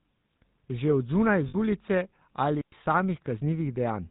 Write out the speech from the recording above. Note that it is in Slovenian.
Že od zunaj, z ulice ali iz samih kaznivih dejanj.